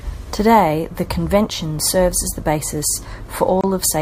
Today, the Convention serves as the basis for all of Save